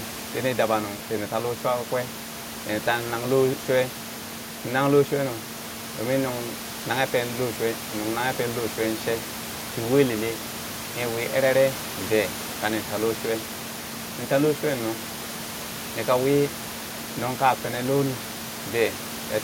tina dabanung tini ta looshuwa kakwee tini ta nang loo shuwa min nan looshuwa nu domin nun nanghe pen loo shuwa nung nanghe pen loo shuwen sheee tii welele ni wi erere vee kanin taa looshuwa nin taa looshhuwa nuu ni ka wii nunka pene looni vee